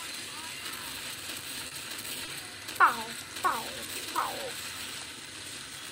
Pow, pow, pow.